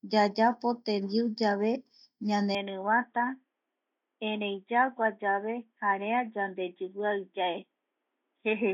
yayapo tembiu yave ñanerivata erei yagua yave jarea yandeyimbiaiye.